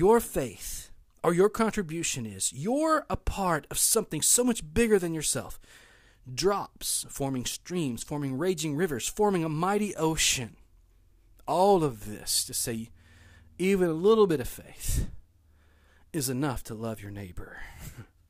your faith or your contribution is, you're a part of something so much bigger than yourself. Drops forming streams, forming raging rivers, forming a mighty ocean. All of this to say, even a little bit of faith is enough to love your neighbor.